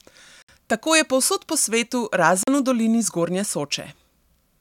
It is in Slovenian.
Tako je povsod po svetu, razen v dolini zgornje Soče.